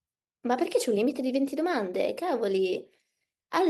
Ma perché c'è un limite di 20 domande? Cavoli!